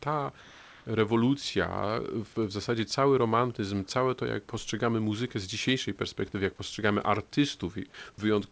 ta rewolucja, w, w zasadzie cały romantyzm, całe to, jak postrzegamy muzykę z dzisiejszej perspektywy, jak postrzegamy artystów i wyjątkową